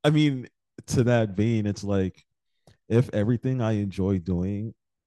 I mean, to that vein, it's like if everything I enjoy doing